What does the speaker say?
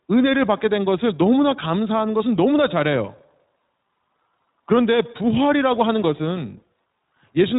은혜를 받게 된 것을 너무나 감사하는 것은 너무나 잘해요. 그런데 부활이라고 하는 것은 예수님이